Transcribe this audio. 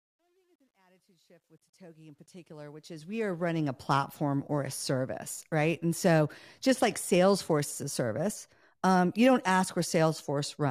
Well, I think it's an attitude shift with Totogi in particular, which is we are running a platform or a service, right? And so just like Salesforce is a service, um, you don't ask where Salesforce